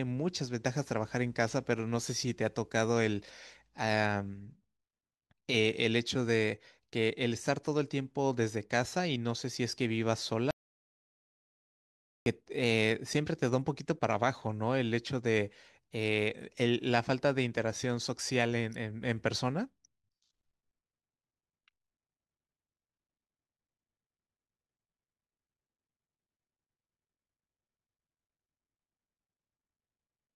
muchas ventajas trabajar en casa, pero no sé si te ha tocado el eh, el hecho de que el estar todo el tiempo desde casa y no sé si es que vivas sola, que eh, siempre te da un poquito para abajo, ¿no? El hecho de eh, el- la falta de interacción social en, en, en persona.